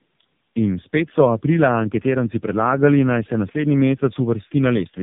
In spet so aprila anketiranci predlagali, naj se naslednji mesec uvrsti na lestvico.